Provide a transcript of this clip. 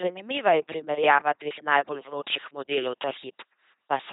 Zanimiva je primerjava dveh najbolj vročih modelov ta hip,